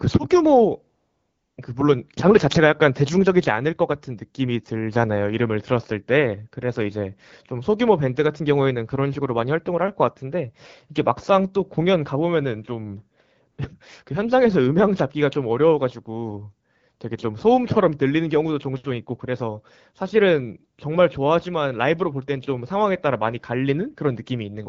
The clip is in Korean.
그 소규모 그 물론 장르 자체가 약간 대중적이지 않을 것 같은 느낌이 들잖아요. 이름을 들었을 때. 그래서 이제 좀 소규모 밴드 같은 경우에는 그런 식으로 많이 활동을 할 것 같은데 이게 막상 또 공연 가보면은 좀 그 현장에서 음향 잡기가 좀 어려워가지고 되게 좀 소음처럼 들리는 경우도 종종 있고 그래서 사실은 정말 좋아하지만 라이브로 볼 땐 좀 상황에 따라 많이 갈리는 그런 느낌이 있는 것